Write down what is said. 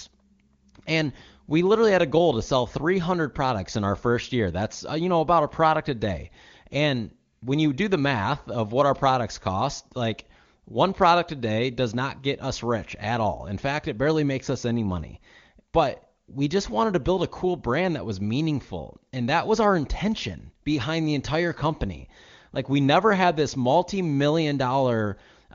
And we literally had a goal to sell 300 products in our first year. That's, uh, you know, about a product a day. And when you do the math of what our products cost, like one product a day does not get us rich at all. In fact, it barely makes us any money. But we just wanted to build a cool brand that was meaningful. And that was our intention behind the entire company. Like, we never had this multi million dollar